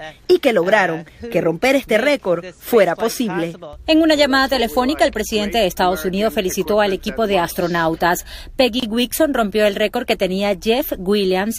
y que lograron que romper este récord fuera posible. En una llamada telefónica, el presidente de Estados Unidos felicitó al equipo de astronautas. Peggy Wixon rompió el récord que tenía Jeff Williams